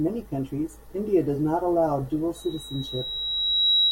many countries, India does not allow dual citizenship.